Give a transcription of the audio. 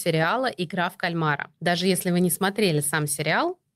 сериала «Игра в кальмара». Даже если вы не смотрели сам сериал,